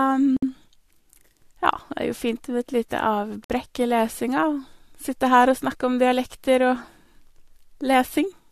Ja, er jo fint med et lite avbrekk i lesinga og sitte her og snakke om dialekter og lesing